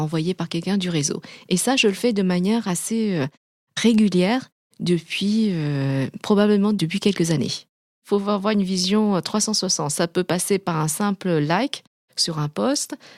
envoyé par quelqu'un du réseau. Et ça, je le fais de manière assez euh, régulière depuis euh, probablement depuis quelques années. Il faut avoir une vision 360. Ça peut passer par un simple like sur un post,